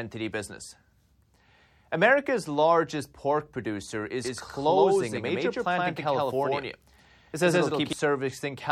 NTD Business. America's largest pork producer is closing a major plant in California. It says it'll keep servicing